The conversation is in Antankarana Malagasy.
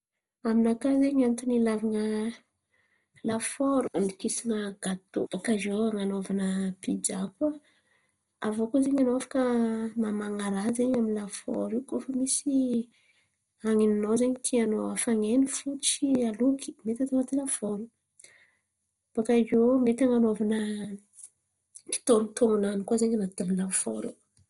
Aminakà zen̈y antony hilavan̈a lafaoro andokisan̈a gatô. Bòakaio an̈anovana pijà koa aviô koa zen̈y anô afaka maman̈a raha zen̈y amin’ny lafaoro io. Koa fa misy han̈ini-nô tianô hafan̈ain̈y tsy aloky Mety atô an̈aty lafaoro. Bòakaio mety anovana tonotono-nany koa zen̈y an̈atiny lafaoro.